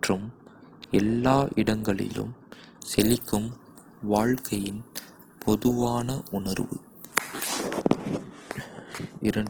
எல்லா இடங்களிலும் செழிக்கும் வாழ்க்கையின் பொதுவான உணர்வு.